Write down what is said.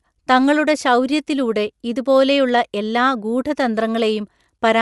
തങ്ങളുടെ ശൗര്യത്തിലൂടെ ഇതുപോലെയുള്ള എല്ലാ ഗൂഢതന്ത്രങ്ങളെയും